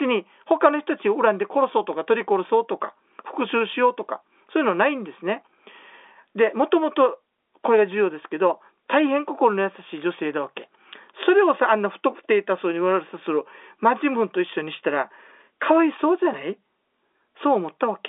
に他の人たちを恨んで殺そうとか取り殺そうとか復讐しようとかそういうのないんですね。でもともとこれが重要ですけど大変心の優しい女性だわけそれをさあんな太くて痛そうに笑わさするマジムンと一緒にしたらかわいそうじゃないそう思ったわけ